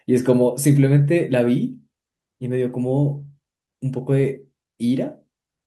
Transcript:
Y es como, simplemente la vi. Y me dio como un poco de ira,